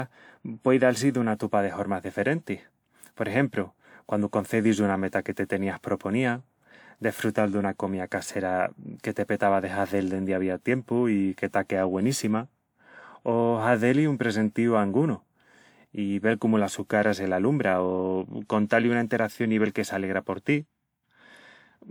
puei dal-si duna tupa de hormas deferentis: por exempru, quandu concedis una meta que te tenías proponía, desfrutal duna comía casera que te petava de hazel dendi avía tiempu i que t'á queau güeníssima,... o hazé-li un presentiu a angunu, i vel cómu la su cara se l'alumbra o contá-li una enteración i vel que s'alegra por ti,